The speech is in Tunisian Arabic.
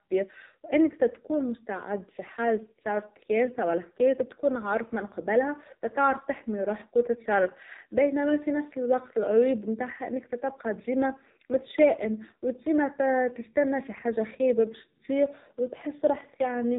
بيها، وأنك تتكون مستعد في حالة صارت كارثه ولا حكايه تتكون عارف من قبل، تعرف تحمي روحك وتتصرف، بينما العيوب متاعها تتبقى ديما متشائم وديما ت- تستنى في حاجه خايبه باش تصير وتحس روحك يعني